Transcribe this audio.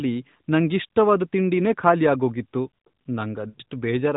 ನಂಗಿಷ್ಟವಾದ್ ತಿಂಡಿನೇ ಖಾಲಿ ಆಗೋಗಿತ್ತು, ನಂಗದೆಷ್ಟ್ ಬೇಜಾರಾಯ್ತು